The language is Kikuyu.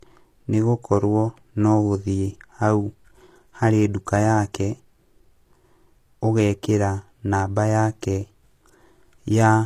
nĩgũkorwo no gũthiĩ hau harĩ nduka yake, ũgekĩra namba yake ya